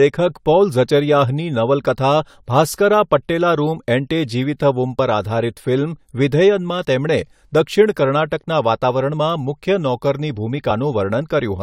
લેખક પૌલ ઝચરિયાહની નવલકથા ભાસ્કરા પટ્ટેલારૂમ એન્ટે જીવિથવુમ પર આધારિત ફિલ્મ વિધેયનમાં તેમણે દક્ષિણ કર્ણાટકના વાતાવરણમાં મુખ્ય નોકરની ભૂમિકાનું વર્ણન કર્યું